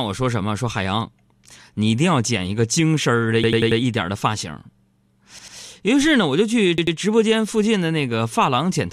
我说什么？说海洋，你一定要剪一个精身儿的一点的发型。于是呢，我就去直播间附近的那个发廊剪